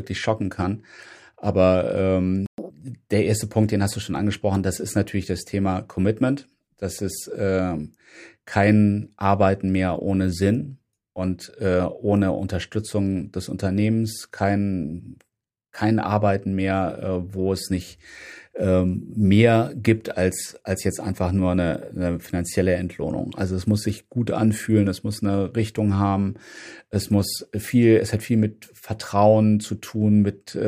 wirklich schocken kann. Aber ähm, der erste Punkt, den hast du schon angesprochen, das ist natürlich das Thema Commitment. Das ist äh, kein Arbeiten mehr ohne Sinn und äh, ohne Unterstützung des Unternehmens, kein, kein Arbeiten mehr, äh, wo es nicht ähm, mehr gibt als, als jetzt einfach nur eine, eine, finanzielle Entlohnung. Also es muss sich gut anfühlen, es muss eine Richtung haben, es muss viel, es hat viel mit Vertrauen zu tun, mit